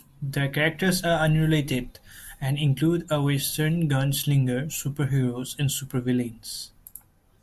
The characters are unrelated and include a western gunslinger, superheroes, and supervillains.